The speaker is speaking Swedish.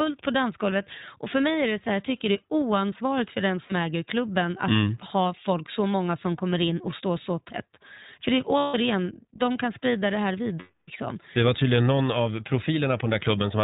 på dansgolvet. Och för mig är det så här, jag tycker det är oansvarigt för den som äger klubben att mm. ha folk, så många som kommer in och står så tätt. För det är återigen, de kan sprida det här vidare liksom. Det var tydligen någon av profilerna på den där klubben som